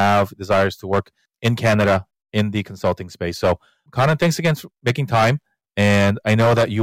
have desires to work in Canada in the consulting space. So, Conan, thanks again for making time. And I know that you